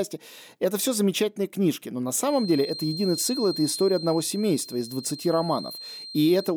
Это все замечательные книжки, но на самом деле это единый цикл, это история одного семейства из 20 романов. И это